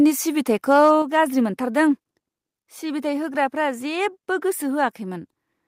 सिबिथाइखौ गाज्रि मोनथारदों! सिबिथाय होग्राफोरा जेबो गोसो होआखैमोन